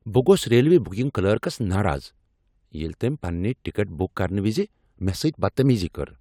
بہٕ گوس railway booking clerks ناراض ییٚلہ تٔمۍ پنٕنہِ ٹکٹ بٖک کرنہٕ وز مےٚ سۭتۍ بدتمیزی کٔر۔